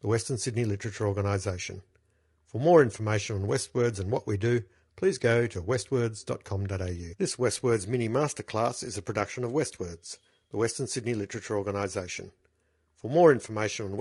the Western Sydney Literature Organisation. For more information on Westwords and what we do, please go to westwords.com.au. This Westwords Mini Masterclass is a production of Westwords, the Western Sydney Literature Organisation. For more information on